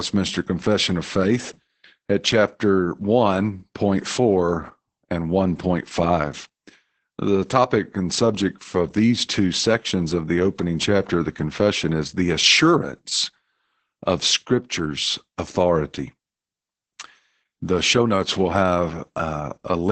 Westminster Confession of Faith at chapter 1.4 and 1.5. The topic and subject of these two sections of the opening chapter of the confession is the assurance of Scripture's authority the show notes will have uh, a